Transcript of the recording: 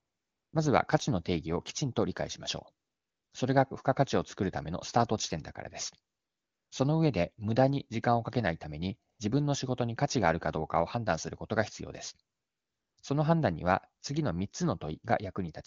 まずは価値の定義をきちんと理解しましょう。それが付加価値を作るためのスタート地点だからです。その上で無駄に時間をかけないために自分の仕事に価値があるかどうかを判断することが必要です。その判断には次の3つの問いが役に立